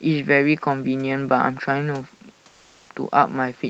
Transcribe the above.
IT is very convenient but I'm trying to to up my